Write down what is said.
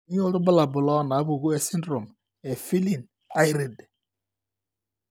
Kainyio irbulabul onaapuku esindirom eFlynn Aird?